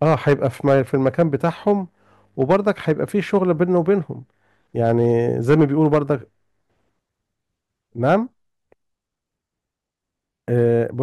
اه هيبقى في م- في المكان بتاعهم وبرضك هيبقى في شغل بيننا وبينهم يعني زي ما بيقولوا برضك نعم آه بقول